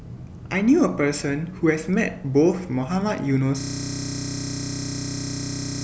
I knew A Person Who has Met Both Mohamed Eunos